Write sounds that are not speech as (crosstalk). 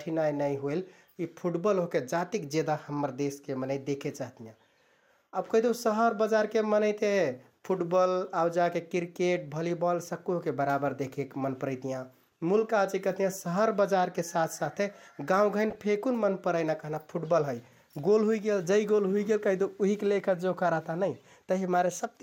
कठिनाइ नाइ होइल यि फुटबल ओहके जातिक जेदा हम्मर देशके मनैं देखे चहतियाँ । अब कैहदेउ शहर बजारके मनैं ते फुटबल आउ जाके क्रिकेट, भलिबल सक्कु ओहके बराबर देखेक मन परैतियाँ मुल काचिकहतयियाँ शहर बजारके (noise) साथ साथे गाउँ घैंन फेकुन मन परैना कहना फुटबल है । गोल हुइगेल, जै गोल हुइगेल उहिल कैहदेउ लेखा जोखा रहता नै तहिमारे सबति